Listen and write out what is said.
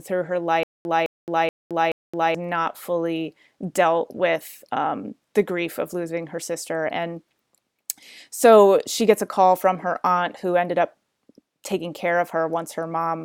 through her life not fully dealt with um, the grief of losing her sister. And so she gets a call from her aunt who ended up taking care of her once her mom